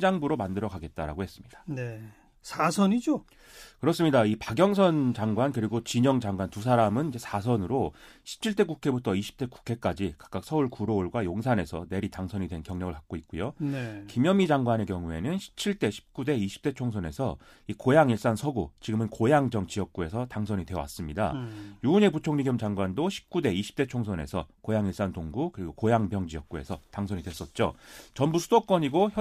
심장부로 만들어 가겠다라고 했습니다. 네. 사선이죠? 그렇습니다. 이 박영선 장관 그리고 진영 장관 두 사람은 이제 사선으로 17대 국회부터 20대 국회까지 각각 서울 구로울과 용산에서 내리 당선이 된 경력을 갖고 있고요. 네. 김현미 장관의 경우에는 17대, 19대, 20대 총선에서 이 고양 일산 서구 지금은 고양정 지역구에서 당선이 되어 왔습니다. 음. 유은혜 부총리 겸 장관도 19대, 20대 총선에서 고양 일산 동구 그리고 고양병 지역구에서 당선이 됐었죠. 전부 수도권이고